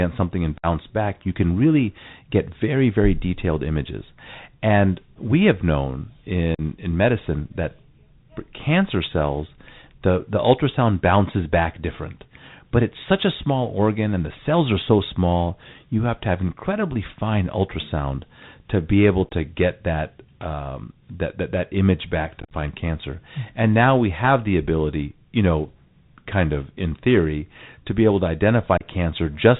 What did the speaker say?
against something and bounce back, you can really get very very detailed images. And we have known in in medicine that cancer cells the the ultrasound bounces back different. But it's such a small organ and the cells are so small, you have to have incredibly fine ultrasound to be able to get that um, that, that that image back to find cancer. And now we have the ability, you know, kind of in theory, to be able to identify cancer just